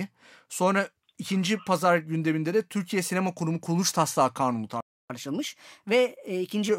Sonra ikinci pazar gündeminde de Türkiye Sinema Kurumu kuruluş taslağı kanunu tartışılmış. Ve e, ikinci